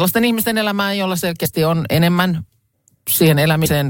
sellaisten ihmisten elämää, jolla selkeästi on enemmän siihen elämiseen